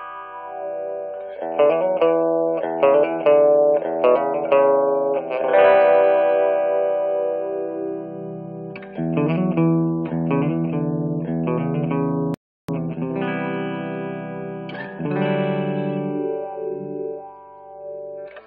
-huh.